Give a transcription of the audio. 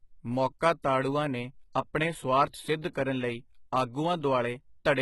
ਮੌਕਾ-ਤਾੜੂਆਂ ਨੇ ਆਪਣੇ ਸੁਆਰਥ ਸਿੱਧ ਕਰਨ ਲਈ ਆਗੂਆਂ ਦੁਆਲੇ ਧੜੇ